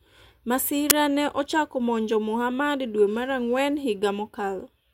Masira ne ochako monjo Muhamad dwe mar Ang'wen higa mokalo